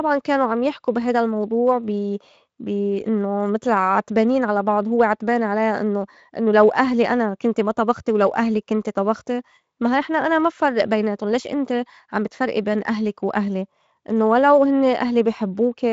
طبعاً كانو عم يحكو بي هيدا الموضوع بي- بي إنّو متل عتبانين على بعض هوّ عتبان عليا إنّو- إنّو لو أهلي أنا كنتي ما طبختي ولو أهلك كنتي طبختي ما هاي نحن أنا ما بفرّئ بيناتُن ليش إنتي عم بتفرئي بين أهلك وأهلي؟ إنّو ولو هنّي أهلي بي حبّوكي